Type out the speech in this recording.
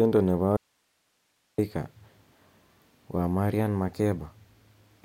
tiendo nebo malaika wa mariam makeba